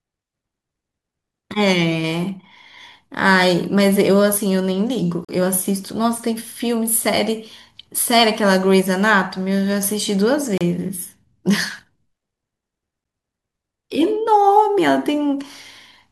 É. Ai, mas eu assim, eu nem ligo. Eu assisto. Nossa, tem filme, série. Série, aquela Grey's Anatomy, eu já assisti duas vezes. Enorme! Ela tem